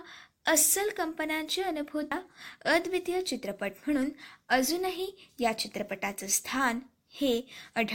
अस्सल कंपनांचे अनुभूत अद्वितीय चित्रपट म्हणून अजूनही या चित्रपटाचं स्थान हे आढळ